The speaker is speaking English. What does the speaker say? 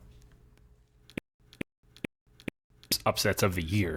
it hugest upsets of the year